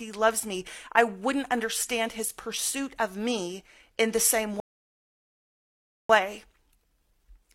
he loves me. I wouldn't understand his pursuit of me in the same way.